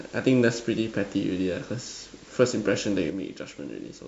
I I think that's pretty petty already lah cause first impression that you make you judgement already so